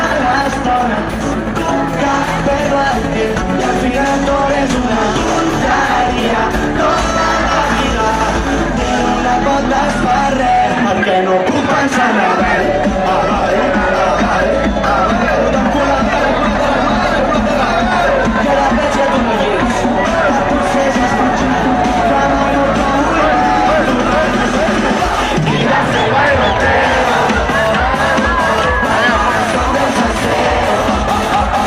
fa res perquè no puc pensar en